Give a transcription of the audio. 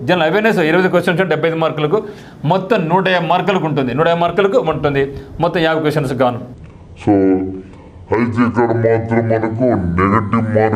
general awareness ఇరవై questions ఉంటే డెబ్బై మార్కులకు మొత్తం నూట మార్కులకు ఉంటుంది నూట మార్కులకు ఉంటుంది మొత్తం యాభై క్వశ్చన్స్ గాను సో అయితే ఇక్కడ మాత్రం మనకు నెగటివ్ మార్క్